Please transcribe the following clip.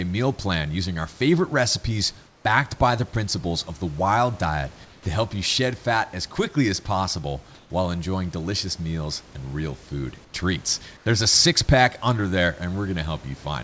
meal plan using our favorite recipes backed by the principles of the wild diet to help you shed fat as quickly as possible while enjoying delicious meals and real food treats. There's a six pack under there, and we're going to help you find